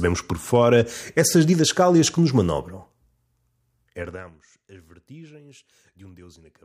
recebemos por fora essas didascálias que nos manobram. Herdamos as vertigens de um Deus